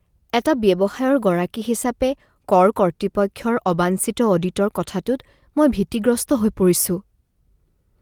এটা ব্যৱসায়ৰ গৰাকী হিচাপে, কৰ কৰ্তৃপক্ষৰ অবাঞ্ছিত অডিটৰ কথাটোত মই ভীতিগ্ৰস্ত হৈ পৰিছো।